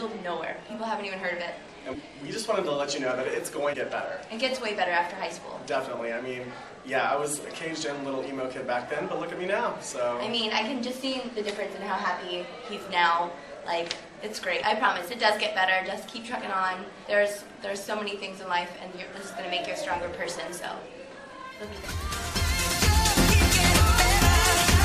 of nowhere. People haven't even heard of it. And we just wanted to let you know that it's going get better. It gets way better after high school. Definitely. I mean, yeah, I was a caged-in little emo kid back then, but look at me now, so... I mean, I can just see the difference in how happy he's now. Like, it's great. I promise, it does get better. Just keep trucking on. There's, there's so many things in life, and this is going to make you a stronger person, so it'll be good.